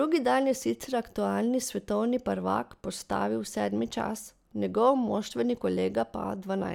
Drugi dan je sicer aktualni svetovni prvak postavil sedmi čas, njegov moštveni kolega pa